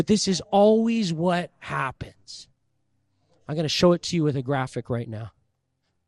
this is always what happens. I'm going to show it to you with a graphic right now.